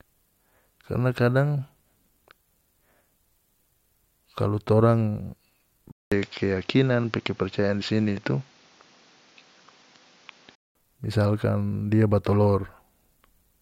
karna kadang kalu torang pe keyakinan pe kepercayaan sini tuh misalkan dia ba tolor